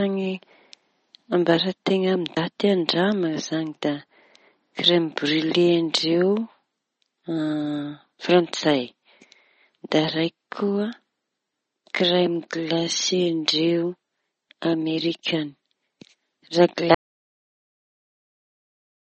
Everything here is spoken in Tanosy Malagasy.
ambaran-tea amin'ny ndaty handramañy da kiraimy briley ndreo frantsay. Da raiky koa kiraimy gilasy ndreo amerikaña raha gilasy zakako